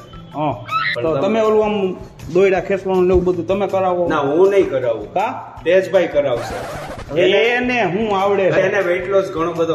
હા તો તમે ઓલું આમ દોયડા ખેંચવાનું એવું બધું તમે કરાવો ના હું નહીં કરાવું કા તેજભાઈ કરાવશે કર્યું